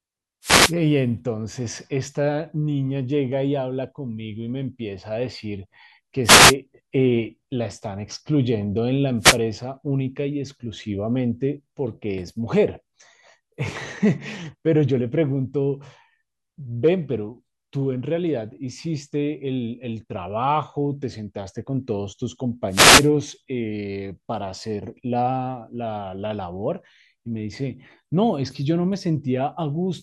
Y entonces esta niña llega y habla conmigo y me empieza a decir que es que eh, la están excluyendo en la empresa única y exclusivamente porque es mujer. Pero yo le pregunto, Ven, pero tú en realidad hiciste el, el trabajo, te sentaste con todos tus compañeros eh, para hacer la, la, la labor. Y me dice, no, es que yo no me sentía a gusto